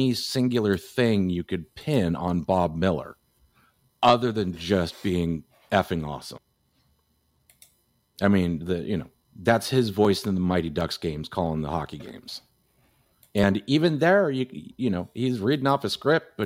singular thing you could pin on Bob Miller other than just being effing awesome. I mean, the you know, that's his voice in the Mighty Ducks games calling the hockey games. And even there, you you know, he's reading off a script, but